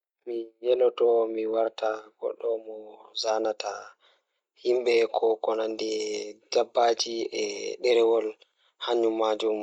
Mi yeloto mi warta goɗɗo mo So tawii miɗo waɗa jaɓde kala ngal ɗiɗi, mi waɗataa jaɓde waɗude scientist ngoni hakillo ngal.